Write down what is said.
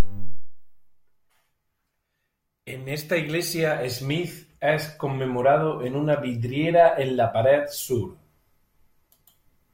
En esta iglesia, Smith es conmemorado en una vidriera en la pared sur.